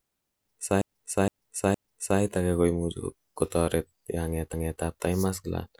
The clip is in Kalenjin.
sait age koimuch Kotoret yenget ab thymus gland